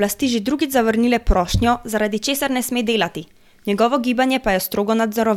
oblasti že drugič zavrnile prošnjo, zaradi česar ne sme delati, njegovo gibanje pa je strogo nadzorovano.